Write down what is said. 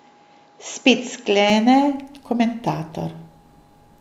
Spet, sklene komentator.